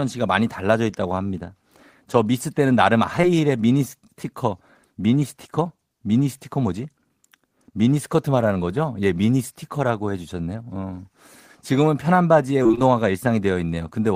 씨가 많이 달라져 있다고 합니다. 저 미스 때는 나름 하이힐에 미니 스티커, 미니 스티커? 미니 스티커 뭐지? 미니스커트 말하는 거죠? 예, 미니 스티커라고 해주셨네요. 어. 지금은 편한 바지에 운동화가 일상이 되어 있네요. 근데